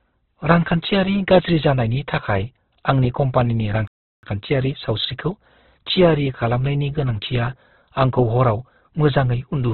रांखान्थियारि गाज्रि जानायनि थाखाय आंनि कम्पानिनि रांखान्थियारि सावस्रिखौ थियारि खालामनायनि गोनांथिया आंखौ हराव मोजाङै